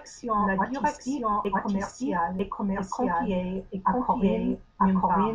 La direction artistique et commerciale est confiée à Corinne